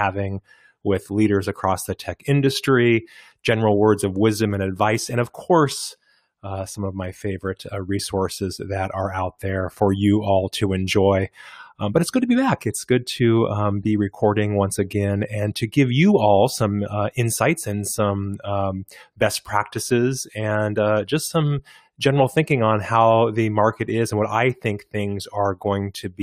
having with leaders across the tech industry, general words of wisdom and advice, and of course, uh, some of my favorite uh, resources that are out there for you all to enjoy. Um, but it's good to be back. It's good to um, be recording once again and to give you all some uh, insights and some um, best practices and uh, just some general thinking on how the market is and what I think things are going to